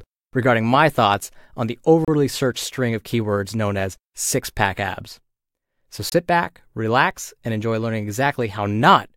regarding my thoughts on the overly searched string of keywords known as six pack abs. So sit back, relax, and enjoy learning exactly how not